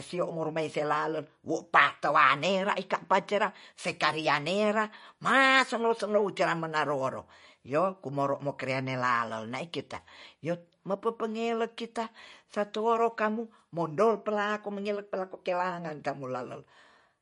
sesio morom meisel lalen wo pate wanera ika acera sekalianne nera ma selou-lelo teran mangaro-ngoro yo kumoro mokrene lalou ne kita yot mepe pengele kita satuaworo kamu modo pelako mengelon pelako kelangan kanlulalol